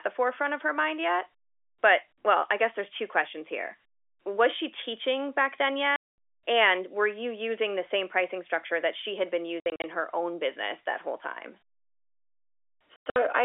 the forefront of her mind yet. But, well, I guess there's two questions here. Was she teaching back then yet? And were you using the same pricing structure that she had been using in her own business that whole time? So I